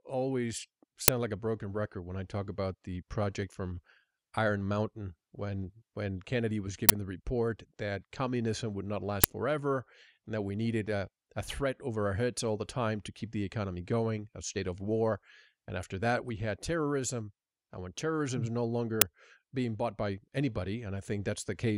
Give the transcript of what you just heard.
always sound like a broken record when I talk about the project from Iron Mountain when when Kennedy was giving the report that communism would not last forever and that we needed a, a threat over our heads all the time to keep the economy going, a state of war. And after that, we had terrorism. And when terrorism is no longer being bought by anybody, and I think that's the case